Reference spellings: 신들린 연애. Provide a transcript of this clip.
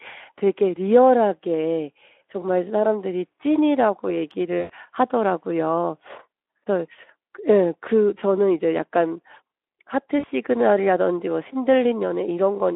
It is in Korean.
되게 리얼하게 정말 사람들이 찐이라고 얘기를 하더라고요. 그래서 그, 예, 그 저는 이제 약간 하트 시그널이라든지 뭐 신들린 연애 이런 건